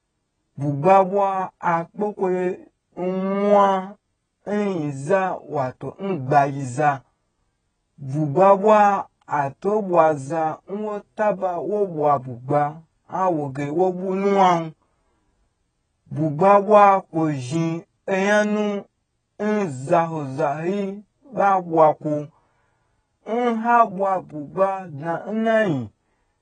bwugba ɓwa a kpe kwoye n mwa n nyiza, wato n gba gyiza, bwu gba ɓwa, a to ɓwa za, n wo taba wo ɓwa bwugba a woge wo ɓwu nuwnan, bwugba ɓwa kwozhni onya nu, nzaho zaho yiɓa ɓwa kwo, n ha ɓwa bwugba dna n nanyi,